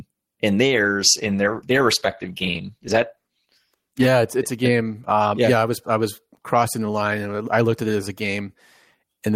in theirs in their their respective game. Is that? Yeah, it's it's a game. Um, yeah. yeah, I was I was crossing the line and I looked at it as a game. And